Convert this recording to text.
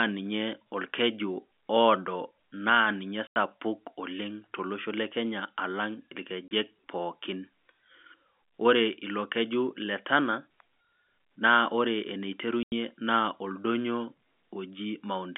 ninye orkeju ooo naa ninye osapuk oleng tolosho lekenya alang irkejek pookin .Ore ilokeju letana naa ore eniterunyie naa oldonyio oji mount